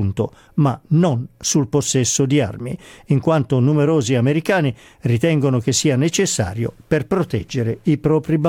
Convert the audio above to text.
ma non sul possesso di armi, in quanto numerosi americani ritengono che sia necessario per proteggere i propri